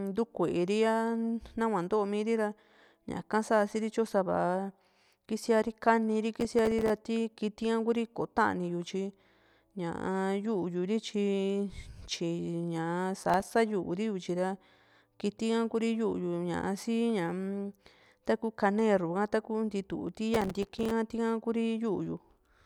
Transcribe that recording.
ntukueri´a a nahua ntomiri ra ñaka sasiri tyo sava kisiaa ri kaniri ra ti kiti ka Kuri ko tanii yu tyi ña yu´yu ri tyi tyiña sa´sa yuri yutyi ra kiti a Kuri yu´yu ñaa si ñaa taku kanerru ka taku ntitu ti ya ndiki´i a tika Kuri yu´yu.